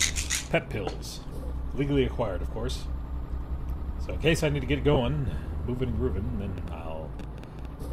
pet pills. Legally acquired, of course. But in case I need to get going, moving and grooving, then I'll